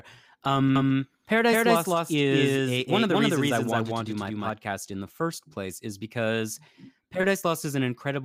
Um, Paradise Lost is a one of the reasons I wanted to do my podcast in the first place is because Paradise Lost is an incredibly